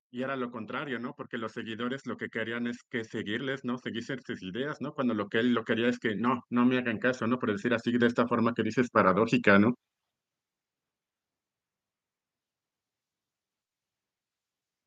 y era lo contrario, ¿no? Porque los seguidores lo que querían es que seguirles, ¿no? Seguirse sus ideas, ¿no? Cuando lo que él lo quería es que no, no me hagan caso, ¿no? Por decir así, de esta forma que dices paradójica, ¿no?